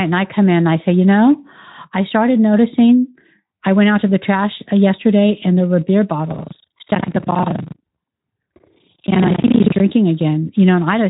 and I come in and I say, you know, I started noticing I went out to the trash uh, yesterday and there were beer bottles stuck at the bottom. And I think he's drinking again, you know, and I just